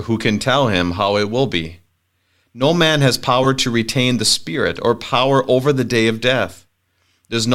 who can tell him how it will be? No man has power to retain the spirit, or power over the day of death. There's